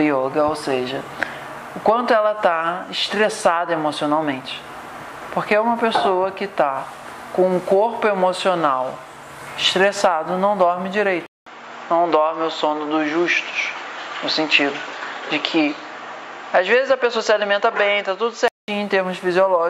yoga, ou seja, o quanto ela está estressada emocionalmente. Porque é uma pessoa que está com um corpo emocional estressado não dorme direito, não dorme o sono dos justos, no sentido de que às vezes a pessoa se alimenta bem, está tudo certinho em termos fisiológicos,